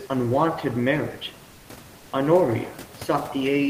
unwanted marriage, Honoria sought the aid